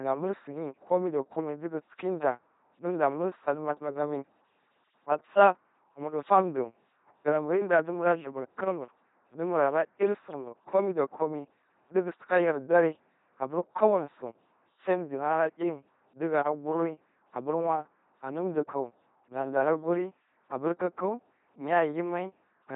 a mulsu guyi komai da komai gudiyya tu du amul su anun mai a tsa wodufun du ga hamur udiyya dumur a dubur kurmur du mur ara yuri surmur komai da komai dugi yardari aburi kowani so sai gi anun dugu ara guri aburi wa anu dukuna da araguri kuku ya, yumai